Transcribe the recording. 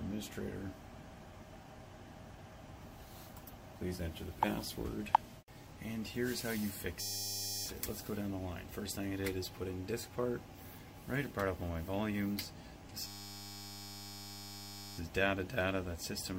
administrator. Please enter the password and here's how you fix it. Let's go down the line. First thing I did is put in diskpart, right? It brought up all my volumes. This is data, data, that system